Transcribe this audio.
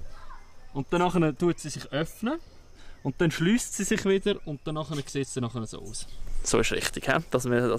Und danach tut sie sich öffnen. Und dann schließt sie sich wieder und danach sieht sie dann so aus. So ist richtig, he? dass wir das